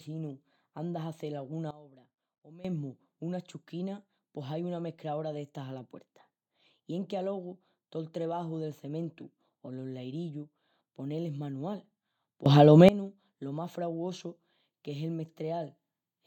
vezinu anda a hazel anguna obra o mesmu una chusquina pos ai una mescraora d'estas ala puerta. I enque alogu tol trebaju del cementu o los lairillus ponel es manual pos alo menus lo más farragosu, qu'es el mestural